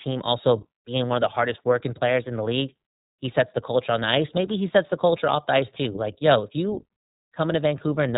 team, also being one of the hardest working players in the league. He sets the culture on the ice. Maybe he sets the culture off the ice too. Like, yo, if you come into Vancouver